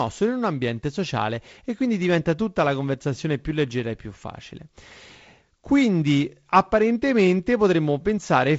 no, sono in un ambiente sociale e quindi diventa tutta la conversazione più leggera e più facile. Quindi apparentemente potremmo pensare